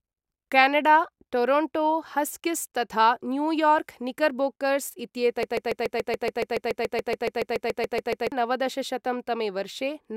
Canada, Toronto Huskies तथा New York Knickerbockers इत्येतयोः नवदशशतं तमे वर्षे